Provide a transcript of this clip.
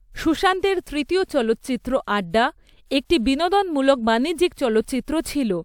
সুশান্তের তৃতীয় চলচ্চিত্র 'আড্ডা' একটি বিনোদনমূলক বাণিজ্যিক চলচ্চিত্র ছিল।